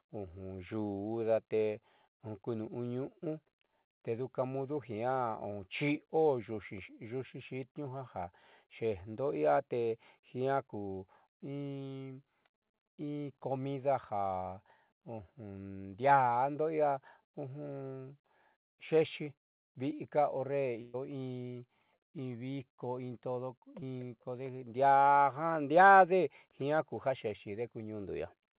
yuu date kunu'u ñu'u te duuka mudu jiaa xi'io yuuxi xiitniu ja xeejdo iia te jiaa ku in comida ndiaando iia xeexi viika horre io in viko intodo ndiaa ndi'aade jiaa kuja xeexide ku ñuundo iia.